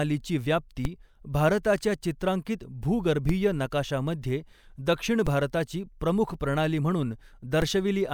प्रणालीची व्याप्ती भारताच्या चित्रांकित भूगर्भीय नकाशामध्ये दक्षिण भारताची प्रमुख प्रणाली म्हणून दर्शविली